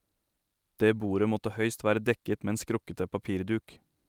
Det bordet måtte høyst være dekket med en skrukkete papirduk.